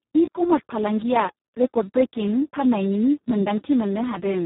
E commerce फालांगिया record breaking फाननायनि मोन्दांथि मोननो हादों।